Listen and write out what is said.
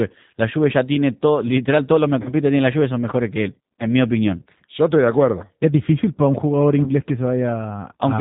La Juve ya tiene todo, literal todos los mediocampistas tienen tiene la Juve son mejores que él, en mi opinión. Yo estoy de acuerdo. Es difícil para un jugador inglés que se vaya Aunque